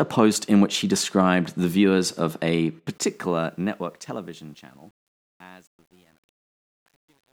a post in which he described the viewers of a particular network television channel as the enemy. I can